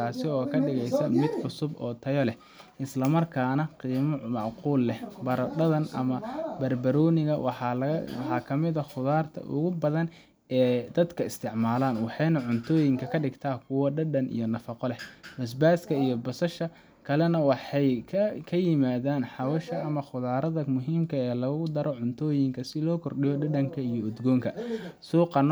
taas oo ka dhigaysa mid cusub, tayo leh, isla markaana qiimo macquul ah leh. Baradhadan ama barbaarooniga waa mid kamid ah khudaarta ugu badan ee dadka isticmaalaan, waxayna cuntooyinka ka dhigtaa kuwo dhadhan iyo nafaqo leh. basbaaska iyo Basalka kalena waxay ka mid yihiin xawaashka iyo khudradda muhiimka ah ee lagu daro cuntooyinka si loo kordhiyo dhadhanka iyo udgoonka. Suuqa